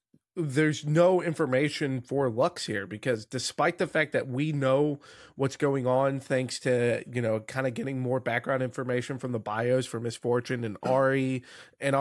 there's no information for Lux here because despite the fact that we know what's going on, thanks to, you know, kind of getting more background information from the bios for Miss Fortune and mm. Ahri and